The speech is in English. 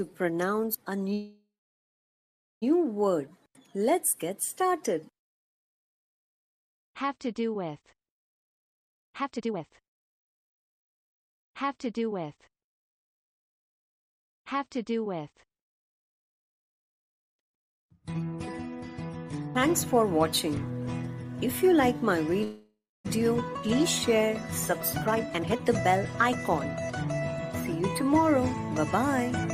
pronounce a new word. Let's get started. Have to do with. Have to do with. Have to do with. Have to do with. Thanks for watching. If you like my video, please share, subscribe and hit the bell icon. See you tomorrow. Bye-bye.